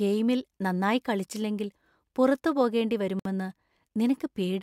ഗെയിമിൽ നന്നായി കളിച്ചില്ലങ്കിൽ പുറത്ത് പോകേണ്ടി വരുമെന്ന് നിനക്ക്